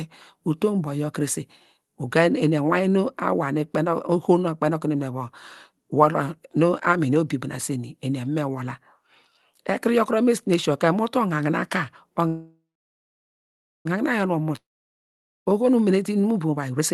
utom ubo yor kirese ugen, eni ewain oho nu okpe okunu eni me va wola nu anuri yor obibinase eni, eni eva me worla ekri, yokuro mu esinesio kamu mu ta on̄an̄inã ka on̄an̄inã yor nu wor mu oho nu umenete inum ivom uvai uviresete